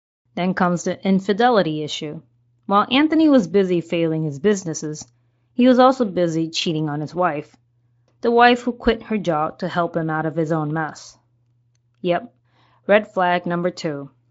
Then comes the infidelity issue. While Anthony was busy failing his businesses, he was also busy cheating on his wife, the wife who quit her job to help him out of his own mess. Yep, red flag number two.